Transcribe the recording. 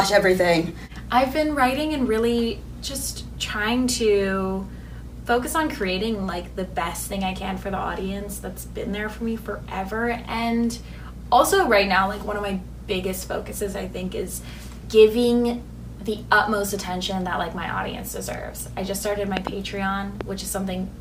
everything. I've been writing and really just trying to focus on creating like the best thing I can for the audience that's been there for me forever. And also, right now, like one of my biggest focuses, I think, is giving the utmost attention that like my audience deserves. I just started my Patreon, which is something